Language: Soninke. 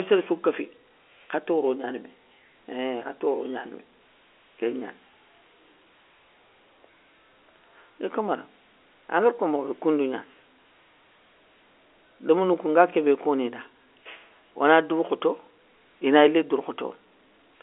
séréssou ga kéffi, kha toro gnani mé eiin kha toro gnani mé, kéngnani. Yo camara angari ko mokhobé koundou gnani, lémounou kou nga kébé koni da, ona dourkhoto, ina yilé dourkhotono,